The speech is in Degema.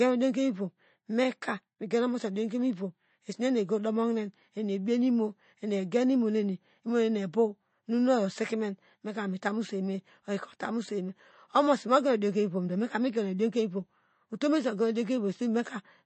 mediom kemu ivom meka migen omosiyo midiom kemo vom esinu eni egu domo hine ebienu imo eni eyen imo nene imone ni ebow nunu oyi osikime meka mita mu osuweime omasime ogien me diomke moivom do me kar migen oyi midiom ke move utum esinu oyi ogen medioke mo vom oyo esinu meka